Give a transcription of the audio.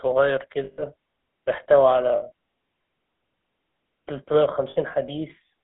صغير كده بيحتوي على 350 حديث